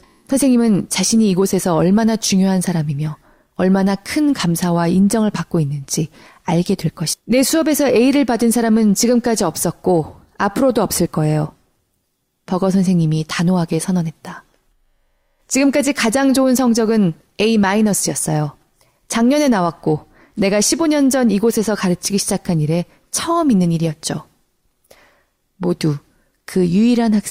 선생님은 자신이 이곳에서 얼마나 중요한 사람이며 얼마나 큰 감사와 인정을 받고 있는지 알게 될 것이다. 내 수업에서 A를 받은 사람은 지금까지 없었고 앞으로도 없을 거예요. 버거 선생님이 단호하게 선언했다. 지금까지 가장 좋은 성적은 A-였어요. 마이너스 작년에 나왔고 내가 15년 전 이곳에서 가르치기 시작한 이래 처음 있는 일이었죠. 모두 그 유일한